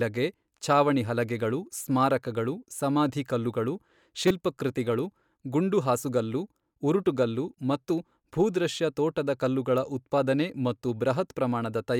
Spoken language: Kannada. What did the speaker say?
ಹಲಗೆ, ಛಾವಣಿ ಹಲಗೆಗಳು, ಸ್ಮಾರಕಗಳು, ಸಮಾಧಿ ಕಲ್ಲುಗಳು, ಶಿಲ್ಪಕೃತಿಗಳು, ಗುಂಡು ಹಾಸುಗಲ್ಲು, ಉರುಟುಗಲ್ಲು ಮತ್ತು ಭೂದೃಶ್ಯ ತೋಟದ ಕಲ್ಲುಗಳ ಉತ್ಪಾದನೆ ಮತ್ತು ಬೃಹತ್ ಪ್ರಮಾಣದ